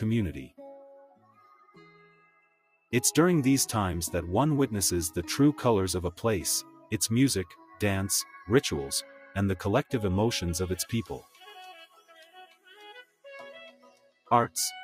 community. It's during these times that one witnesses the true colors of a place, its music, dance, rituals, and the collective emotions of its people. Arts,